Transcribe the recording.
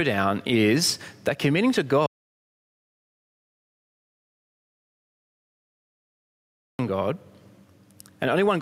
showdown is that committing to God one God, and only one